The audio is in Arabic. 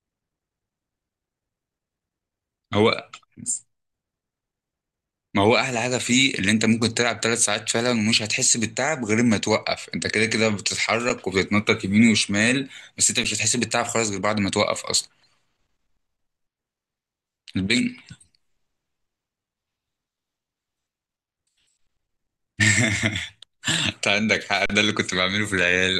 هو ما هو احلى حاجه فيه اللي انت ممكن تلعب ثلاث ساعات فعلا ومش هتحس بالتعب غير ما توقف انت كده كده بتتحرك وبتتنطط يمين وشمال بس انت مش هتحس بالتعب خالص غير بعد ما توقف اصلا البنج انت عندك حق ده اللي كنت بعمله في العيال